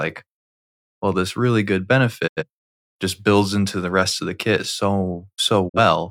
like, well, this really good benefit just builds into the rest of the kit so, so well